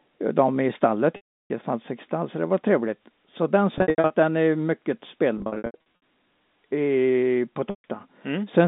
eh, dem i stallet enkelt, Falsik stall, så det var trevligt. Så den säger jag att den är mycket spelbar eh, i, på torsdag. Mm. Sen